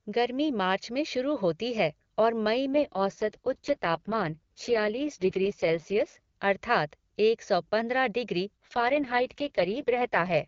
गर्मी मार्च में शुरू होती है और मई में औसत उच्च तापमान छियालीस डिग्री सेल्सियस अर्थात् एक सौ पंद्रह डिग्री फारेनहाइट के करीब रहता है।